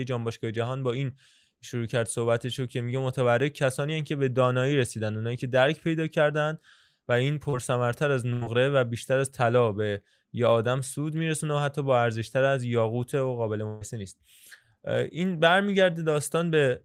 جام جهان با این شروع کرد صحبتش رو که میگه متبرک کسانی هن که به دانایی رسیدن اونایی که درک پیدا کردن و این پرسمرتر از نقره و بیشتر از طلا به یا آدم سود میرسونه و حتی با ارزشتر از یاقوت و قابل مقایسه نیست این برمیگرده داستان به